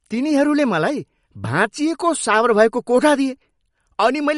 तिनीहरूले मलाई भाँचिएको सावर भएको कोठा दिए अनि मैले